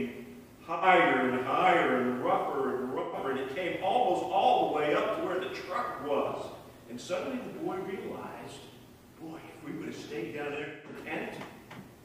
getting higher and higher and rougher and rougher, and it came almost all the way up to where the truck was. And suddenly the boy realized, boy, if we would have stayed down there in the tent,